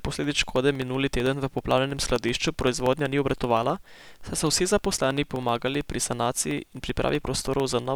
posledic škode minuli teden v poplavljenem skladišču proizvodnja ni obratovala, saj so vsi zaposleni pomagali pri sanaciji in pripravi prostorov za